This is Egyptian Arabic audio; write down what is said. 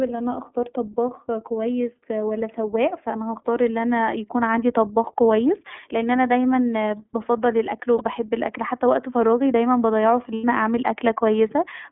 بين أن انا اختار طباخ كويس ولا سواق هختار الي انا يكون عندي طباخ كويس لان انا دايما بفضل الاكل وبحب الاكل حتي وقت فراغي دايما بصيعه في ان انا اعمل اكله كويسه